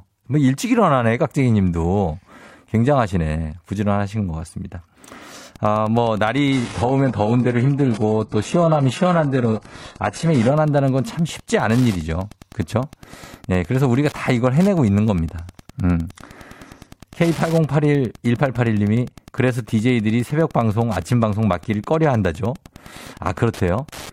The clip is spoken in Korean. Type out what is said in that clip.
뭐 일찍 일어나네, 깍쟁이님도. 굉장하시네. 부지런하신 것 같습니다. 아, 뭐, 날이 더우면 더운 대로 힘들고 또 시원하면 시원한 대로 아침에 일어난다는 건 참 쉽지 않은 일이죠. 그쵸? 예, 그래서 우리가 다 이걸 해내고 있는 겁니다. 음. K8081-1881님이 그래서 DJ들이 새벽 방송, 아침 방송 맡기를 꺼려 한다죠. 아, 그렇대요.